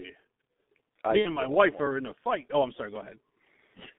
I me my wife are in a fight. Oh, I'm sorry. Go ahead.